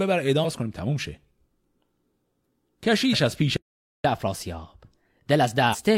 ببر اعدامش خلاص کنیم تموم شه کشیدندش از پیش افراسیاب دل از درد خسته